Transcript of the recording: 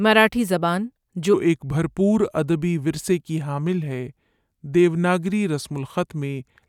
مراٹھی زبان، جو ایک بھرپور ادبی ورثے کی حامل ہے، دیوناگری رسم الخط میں